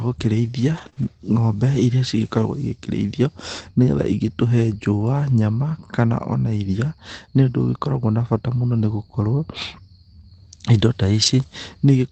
gũkĩrĩithia ng'ombe iria cigĩkoragwo igĩkĩrĩithio, nĩgetha igĩtũhe njũa, nyama o na kana iria, nĩ ũndũ ũgĩkoragwo na bata mũno nĩ gũkorwo indo ta ici nĩ